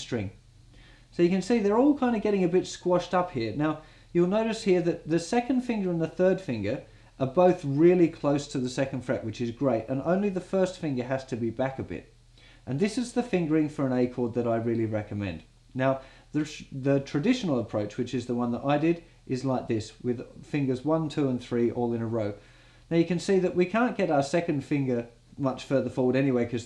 string. So you can see they're all kind of getting a bit squashed up here. Now, you'll notice here that the second finger and the third finger are both really close to the second fret, which is great, and only the first finger has to be back a bit. And this is the fingering for an A chord that I really recommend. Now, the, the traditional approach, which is the one that I did, is like this, with fingers 1, 2 and 3 all in a row. Now you can see that we can't get our second finger much further forward anyway because